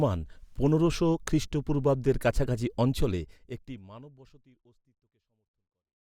প্রমাণ পনেরোশো খ্রিস্টপূর্বাব্দের কাছাকাছি অঞ্চলে, একটি মানব বসতির অস্তিত্বকে সমর্থন করে।